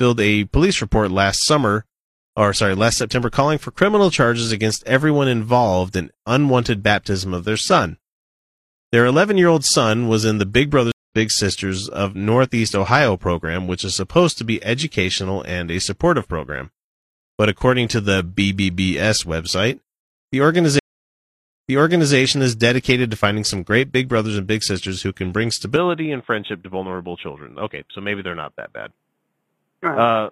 filled a police report last summer, or sorry, last September, calling for criminal charges against everyone involved in unwanted baptism of their son. Their 11 year old son was in the Big Brothers Big Sisters of Northeast Ohio program, which is supposed to be educational and a supportive program. But according to the BBBS website, the organization is dedicated to finding some great Big Brothers and Big Sisters who can bring stability and friendship to vulnerable children. Okay, so maybe they're not that bad. Uh,